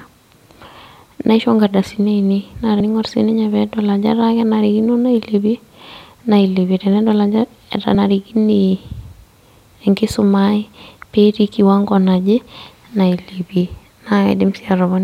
, naisho nkardasini ainei . Naa teningor sii ninye pedol ajo etaa kenarikino nailepie , nailepie , tenedol ajo etanarikine enkisuma petii kiwango naje , nailepie naa kaidim sii atoponiki